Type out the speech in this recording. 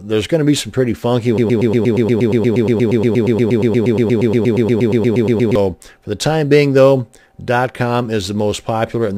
there's going to be some pretty funky ones So for the time being though, Psychicu.com is the most popular, and